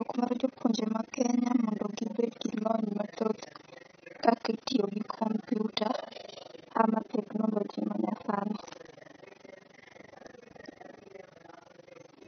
mar jopuonje ma kenya mondo gibedgi lony mathoth kaka itiyogi computer ama technologyl ma sani.